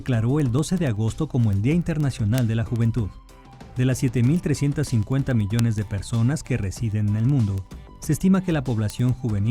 declaró el 12 de agosto como el Día Internacional de la Juventud. De las 7.350 millones de personas que residen en el mundo, se estima que la población juvenil